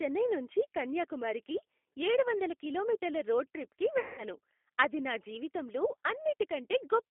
చెన్నై నుంచి కన్యాకుమారికి ఏడు వందల కిలోమీటర్ల రోడ్ ట్రిప్కి వెళ్లాను, అది నా జీవితంలో అన్నిటికంటే గొప్ప